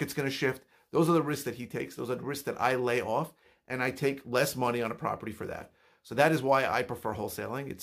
going to shift. Those are the risks that he takes. Those are the risks that I lay off, and I take less money on a property for that. So that is why I prefer wholesaling. It's